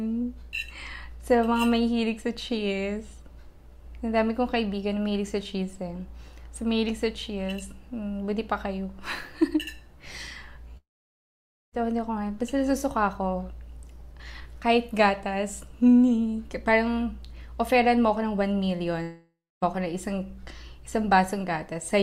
Ayan. So, mga may hilig sa cheese. Ang dami kong kaibigan na may hilig sa cheese eh. So, may hilig sa cheese. Mm, buti pa kayo. bitaw hindi ako ngayon. Basta nasusuka ako kahit gatas, ni, parang offeran mo ako ng 1 million, mo ako ng isang isang basong gatas, sa'yo